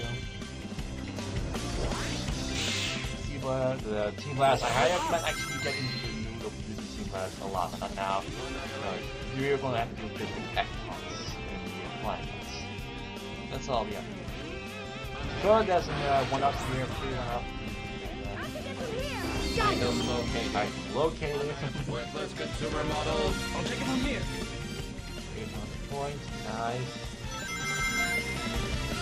soon. Blast, the Team Blast, I have been actually getting into the mood of using Team Blast a lot, but now, uh, you're gonna have to do different Ekmons in the appliance. That's all we have to do. Sure, there's a uh, 1-up here, 3-1-up, Item located. Item located. Worthless consumer models. I'll take it from here. 800 points. Nice.